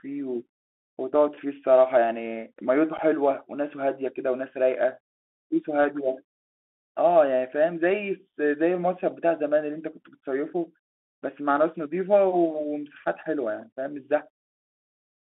فيه و... وتقعد فيه الصراحه يعني ميته حلوه وناسه هاديه كده وناس رايقه فلوسه هاديه اه يعني فاهم زي الس- زي المصيف بتاع زمان اللي انت كنت بتصيفه بس مع ناس نظيفة ومساحات حلوة يعني فاهم مش زحمة